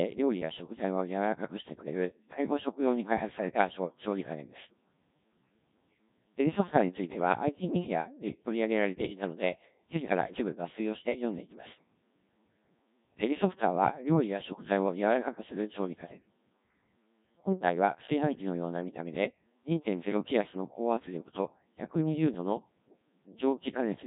で料理や食材を柔らかくしてくれる介護食用に開発された調理家電です。デリソフターについては IT メディアで取り上げられていたので、記事から一部抜粋をして読んでいきます。デリソフターは料理や食材を柔らかくする調理家電。本体は炊飯器のような見た目で、2.0気圧の高圧力と120度の蒸気加熱